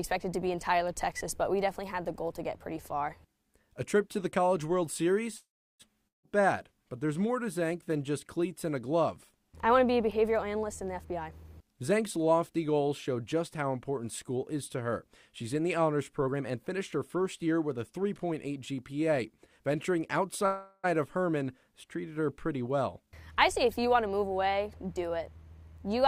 expected to be in Tyler, Texas, but we definitely had the goal to get pretty far. A trip to the College World Series not bad, but there's more to Zenk than just cleats and a glove. I want to be a behavioral analyst in the FBI. Zenk's lofty goals show just how important school is to her. She's in the honors program and finished her first year with a 3.8 GPA. Venturing outside of Hermon has treated her pretty well. I say if you want to move away, do it. You